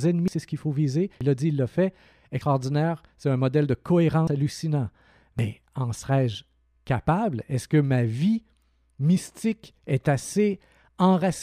ennemis, c'est ce qu'il faut viser. Il a dit, il l'a fait. Extraordinaire, c'est un modèle de cohérence hallucinant. Mais en serais-je capable? Est-ce que ma vie mystique est assez enraciné